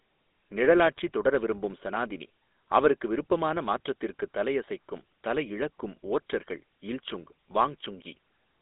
நிழலாட்சி தொடர விரும்பும் சநாதினி, அவருக்கு விருப்பமான மாற்றத்திற்கு தலையசைக்கும், தலையிழக்கும் ஓற்றர்கள் இல்சுங், வாங்சுங்கி.